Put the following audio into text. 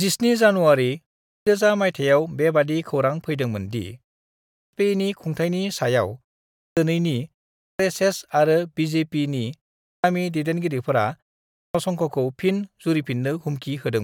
17 जानुवारि 2000 माइथायाव बेबादि खौरां फैदोंमोन दि वाजपेयीनि खुंथायनि सायाव गोजोनैनि आर.एस.एस. आरो बि.जे.पि. नि गरामि दैदिनगिरिफोरा जनसंघखौ फिन जुरिफिन्नो हुमखि